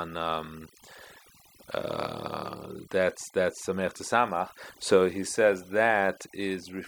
on. Um, uh, that's that's Samech Tsamach. So he says that is